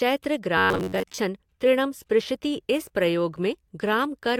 चैत्र ग्रामं गच्छन् तृणं स्पृशति इस प्रयोग में ग्राम कर्म